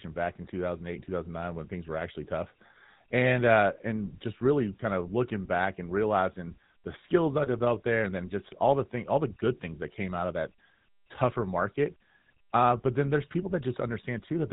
agent back in 2008, 2009 when things were actually tough and uh, and just really kind of looking back and realizing the skills I developed there, and then just all the thing, all the good things that came out of that tougher market. Uh, but then there's people that just understand too that